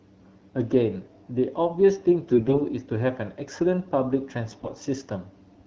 again the obvious thing to do is to have an excellent public transport system